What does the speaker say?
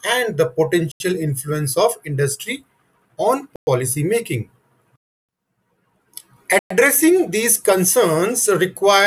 and the potential influence of industry on policy making. Addressing these concerns requires